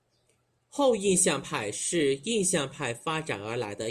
后印象派是印象派发展而来的一